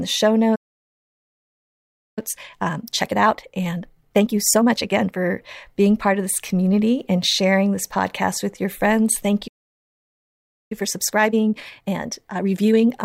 the show notes. Um, check it out. And thank you so much again for being part of this community and sharing this podcast with your friends. Thank you for subscribing and uh, reviewing.